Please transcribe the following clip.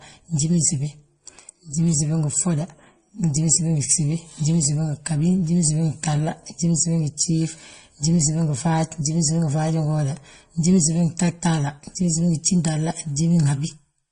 njiminsibi, njiminsibi ngi ffoda, njiminsibi ngi gsibi, njiminsibi ngi ghabi, njiminsibi ngi gtahla, njiminsibi ngi gjiif, njiminsibi ngi faaj, njiminsibi ngi faajingooda, njiminsibi ngi gtatahla, njiminsibi ngi gjintahla, njiminhabi,